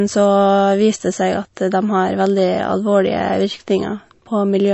så viser det seg at dem har veldig alvorlige virkninger på miljøet.